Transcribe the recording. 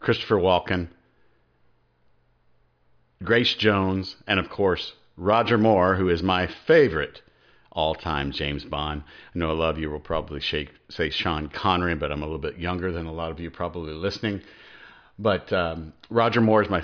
Christopher Walken, Grace Jones, and of course, Roger Moore, who is my favorite all time James Bond. I know a lot of you will probably shake, say Sean Connery, but I'm a little bit younger than a lot of you probably listening. But um, Roger Moore is my